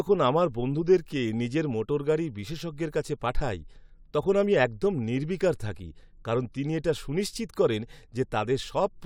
যখন আমার বন্ধুদেরকে নিজের মোটরগাড়ির বিশেষজ্ঞের কাছে পাঠাই তখন আমি একদম নির্বিকার থাকি কারণ তিনি এটা সুনিশ্চিত করেন যে তাদের সব